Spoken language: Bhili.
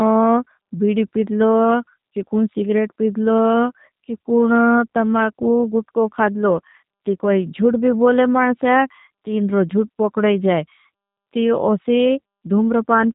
बीड़ी। पीडलो कि कुन सिगरेट पीडलो कि कुन तंबा को गुटको। खादलो ती कोई जुड़ भी बोले मानसा तीनरा जुड़ पकड़े जाए।